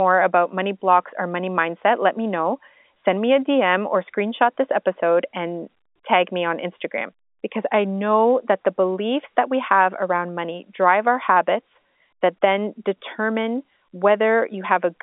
more about money blocks or money mindset, let me know. Send me a DM or screenshot this episode and tag me on Instagram because I know that the beliefs that we have around money drive our habits that then determine whether you have a